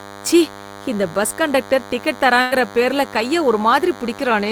ச்சீ, இந்த bus conductor ticket தராங்கற பேர்ல கைய ஒரு மாதிரி பிடிக்கிறானே.